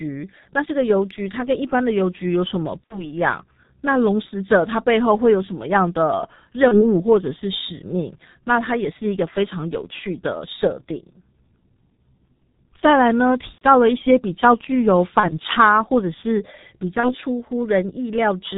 局。那这个邮局它跟一般的邮局有什么不一样？那龙使者它背后会有什么样的任或者是使命？那它也是一个非常有趣的设定。再来呢，提到了一些比较具有反差或者是比较出乎人意料之